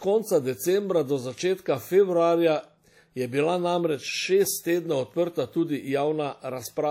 konca decembra do začetka februarja je bila namreč šest tednov odprta tudi javna razprava.